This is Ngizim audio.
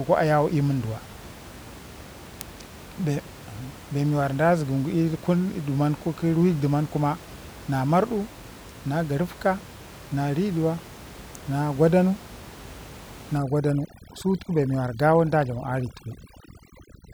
ii munduwa ko ayawau ii munduwa bee, bee mi wara da zəgəm gu ii dəman kuma na marɗu na garafka, na riduwa na gwadanu na gwadanu, su tuku bee mi wara gawo da dlamau a rituku